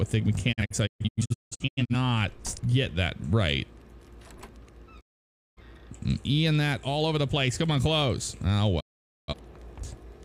with the mechanics. Like, you just cannot get that right. I'm mm, e and that all over the place. Come on, close. Oh, well.